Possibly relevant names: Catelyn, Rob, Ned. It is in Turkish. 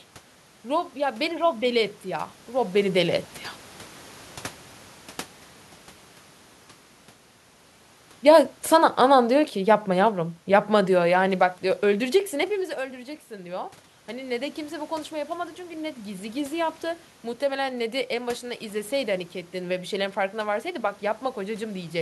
Rob ya beni Rob deli etti ya. Rob beni deli etti ya. Ya sana anan diyor ki yapma yavrum. Yapma diyor. Yani bak diyor öldüreceksin hepimizi öldüreceksin diyor. Hani ne kimse bu konuşma yapamadı çünkü Ned gizli gizli yaptı. Muhtemelen Ned'i en başında izleseydi hani Catelyn ve bir şeylerin farkına varsaydı bak yapma kocacığım